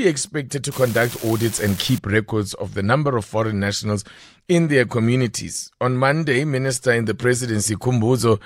expected to conduct audits and keep records of the number of foreign nationals in their communities. On Monday, Minister in the Presidency Khumbudzo